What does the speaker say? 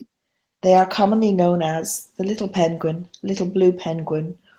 They are commonly known as the little penguin, little blue penguin,